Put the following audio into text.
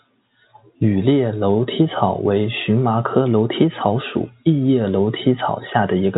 羽裂楼梯草为荨麻科楼梯草属异叶楼梯草下的一个